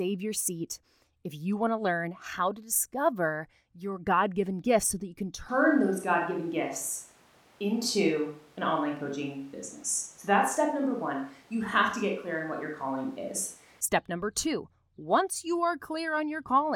your seat if you want to learn how to discover your God given gifts so that you can turn those God given gifts into an online coaching business. So that's step number one. You have to get clear on what your calling is. Step number two, once you are clear on your calling,